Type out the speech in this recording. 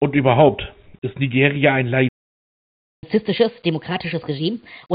Und überhaupt, ist Nigeria ein laizistisches, demokratisches Regime